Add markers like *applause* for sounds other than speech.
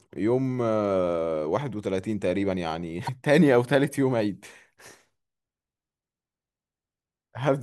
يوم آه، 31 تقريبا يعني *laughs* تاني او تالت يوم عيد هبدأ